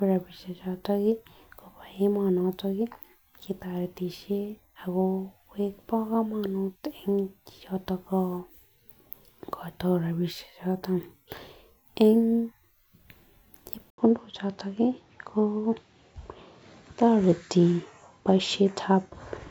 rabishek choton nii koba emonotin keboishen ako bo komonut en chichoto ikoito rabishek choto. En chepkondok choton kii ko toreti boishetab